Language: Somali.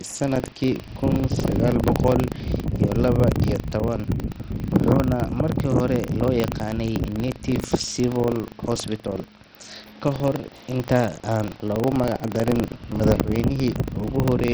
sanadkii kun sagaal boqol iyo laba iyo toban, wuxuuna markii hore loo yaqaannay Native Civil Hospital, ka hor inta aan loogu magac darin madaxweynihii ugu horreeyay